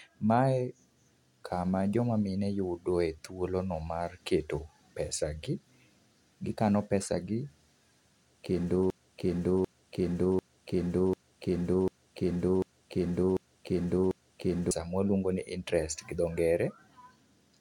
Mae kama joma mine yudoe thuolono mar keto pesagi. Gikano pesagi, kendo mwaluongoni interest gi dho ngere,